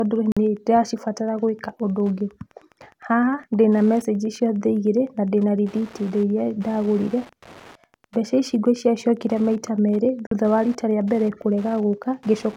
tondũ nĩ ndĩracibatara gwĩka ũndũ ũngĩ? Haha ndĩna message cia thaa igĩrĩ na ndĩna rĩthiti indo irĩa ndagũrire. Mbeca ici ngwĩciria ciokire maita merĩ thutha wa rita rĩa mbere kũrega gũka ngĩcoka